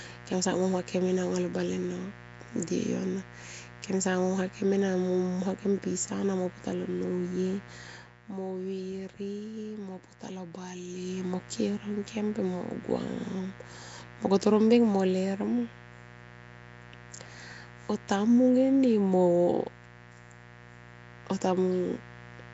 kensa mom ka kem go alo bale no dieyo. Kemsa momhakem enama mo momhakem pisa na mo puta lo nuye mo viri mo putalo bale mo ki e rongkem pe mo guam mo kotoro mbeng mo ler. O tamung eni mo